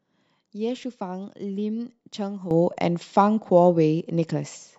Ye Shufang Lim Cheng Hoe and Fang Kuo Wei Nicholas